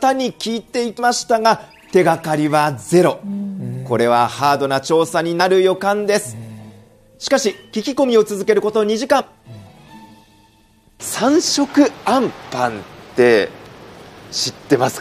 に聞いていきましたが手がかりはゼロ、これはハードな調査になる予感です、しかし聞き込みを続けること2時間三色あんパンって知ってます